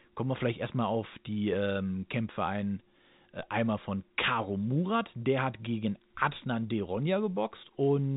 Kommen wir vielleicht erstmal auf die ähm, Kämpfe ein. Äh, einmal von Karo Murat, der hat gegen Adnan Deronja geboxt und